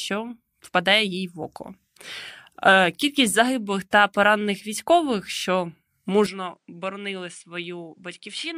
що впадає їй в око. Е, кількість загиблих та поранених військових, що мужно боронили свою батьківщину